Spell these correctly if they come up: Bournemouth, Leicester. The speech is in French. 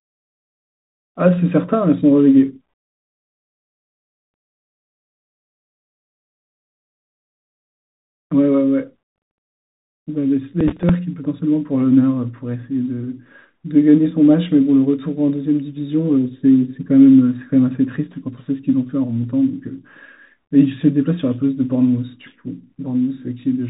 Ah, c'est certain, elles sont reléguées. Ouais, ouais, ouais. Le- le- Leicester qui potentiellement pour l'honneur euh, pourrait essayer de, de gagner son match, mais bon, le retour en deuxième division, euh, c'est c'est quand même, euh, c'est quand même assez triste quand on sait ce qu'ils ont fait en remontant. Donc, euh, Et il se déplace sur la pelouse de Bournemouth, du coup. Bournemouth euh, qui est déjà